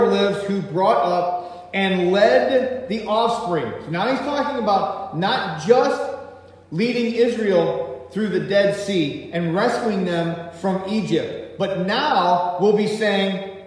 lives, who brought up and led the offspring. So now he's talking about not just leading Israel through the Dead Sea and rescuing them from Egypt but now we'll be saying,